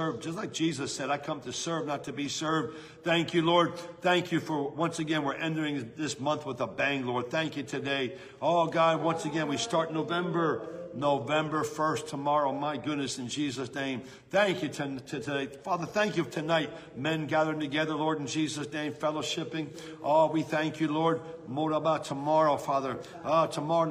serve, just like Jesus said, I come to serve, not to be served. Thank you, Lord. Thank you for, once again, we're entering this month with a bang, Lord. Thank you today. Oh, God, once again, we start November. November 1st tomorrow. My goodness, in Jesus' name. Thank you to, to today. Father, thank you tonight. Men gathering together, Lord, in Jesus' name, fellowshipping. Oh, we thank you, Lord. More about tomorrow, Father. Uh, tomorrow,